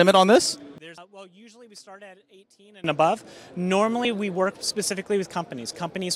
limit on this? There's well, usually we start at 18 and above. Normally, we work specifically with companies. Companies